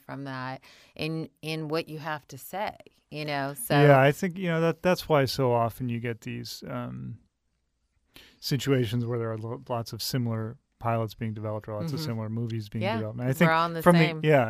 from that in in what you have to say you know so yeah i think you know that that's why so often you get these um situations where there are lots of similar pilots being developed or lots mm-hmm. of similar movies being yeah. developed. And I think the from same. the yeah,